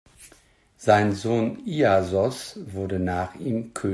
Sein Sohn Iasos wurde nach ihm König